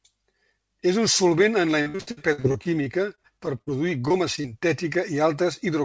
És un solvent en la indústria petroquímica per produir goma sintètica i altres